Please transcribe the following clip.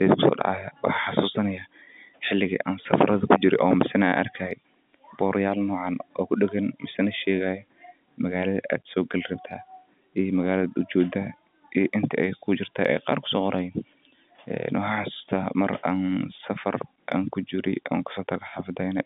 xasusanya marki aan safar kujire magalada aad gali rabto iyo mida aad kabaxeysod sida inta kuu diman ama speedkaga yaree sida istaag